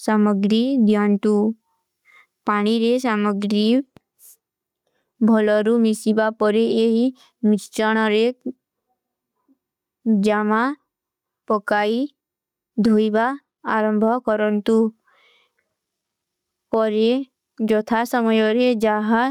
ସମଗ୍ରୀ ଦିଯାଂତୁ। ପାନୀ ରେ ସମଗ୍ରୀ ଭଲାରୂ ମିଶୀବା ପରେ ଏହୀ ମିଶ୍ଚନ ରେ ଜାମା ପକାଈ ଧୋଈବା ଆରଂଭା କରଂତୁ। ପରେ ଜଥା ସମଯରେ ଜହା